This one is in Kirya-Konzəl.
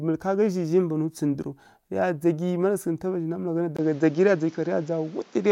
ká gan zhi mban tswi ndǝrǝw, tǝya ndzaggyi mana sǝghǝ ntavǝ zha namalaghǝ na